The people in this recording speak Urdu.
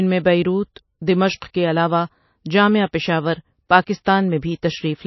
میں بیروت، دمشق کے علاوہ، جامعہ پشاور، پاکستان میں بھی تشریف